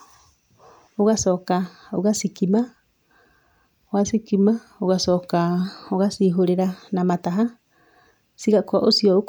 ũgacoka ũgacikima, wacikima ũgacoka ũgacihũrĩra na mataha, ũcio